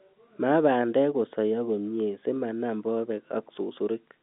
Maa bandek kosoyo komie simanam bobek ak susurik.